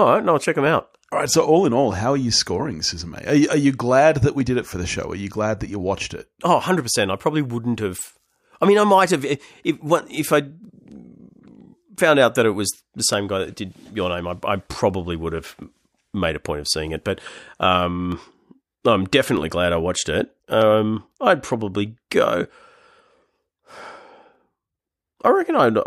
No, no, I'll check them out. All right. So, all in all, how are you scoring, Suzume? Are you, are you glad that we did it for the show? Are you glad that you watched it? Oh, 100%. I probably wouldn't have. I mean, I might have. If, if I found out that it was the same guy that did your name, I, I probably would have made a point of seeing it. But um, I'm definitely glad I watched it. Um, I'd probably go. I reckon I'm,